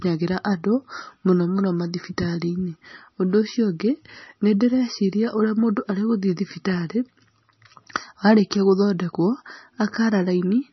ikinyagĩra andũ mũno mũno mathibitarĩ-inĩ. Ũndũ ũcio ũngĩ, nĩndĩreciria ũrĩa mũndũ arĩ gũthiĩ thibitarĩ, arĩkia gũthondekwo, akara raini,